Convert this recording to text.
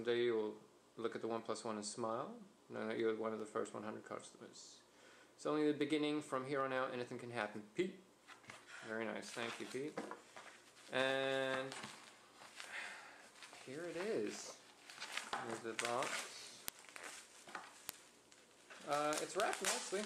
someday you will look at the OnePlus One and smile. Know that you're one of the first 100 customers. It's only the beginning. From here on out, anything can happen. Pete. Very nice. Thank you, Pete. And here it is. Here's the box. Uh, it's wrapped nicely.